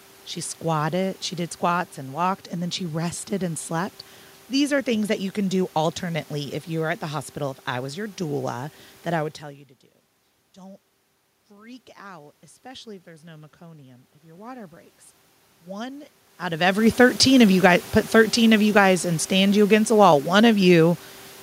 She squatted, she did squats and walked, and then she rested and slept. These are things that you can do alternately if you are at the hospital. If I was your doula, that I would tell you to do. Don't freak out, especially if there's no meconium, if your water breaks. One out of every 13 of you guys, put 13 of you guys and stand you against the wall, one of you,